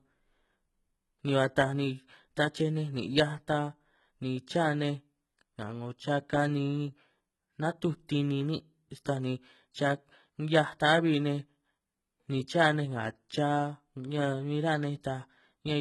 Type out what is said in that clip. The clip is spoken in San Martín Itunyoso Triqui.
ni ba taaj ni tachej nej nin' hiaj ta ni cha nej nga, 'ngo cha kaniin natuj tiniin nin' sta ni cha' hiaj ta a'bbi nej, ni cha nej nga cha ñan bin ra ninj taaj ñan